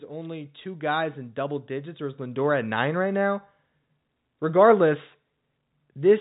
only two guys in double digits, or is Lindor at nine right now? Regardless, this